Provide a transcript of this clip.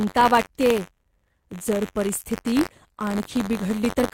चिंता वाटतेय. जर परिस्थिती आणखी बिघडली तर